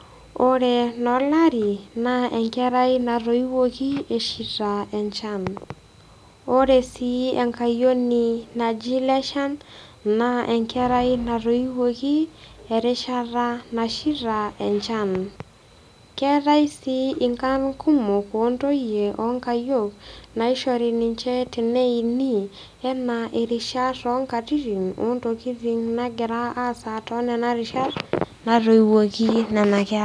Ore Nolari naa enkerai natoiwuoki esheita enchan, ore sii enkayioni naji Leshan, naa enkerai natoiwuoki esheita enchan. Keatai sii inkarn kumok ontoyie o nkayiok naishori ninche teneini anaa irishat o nkatitin o ntokitin nagira aasa toonena rishat naatoiwuoki nena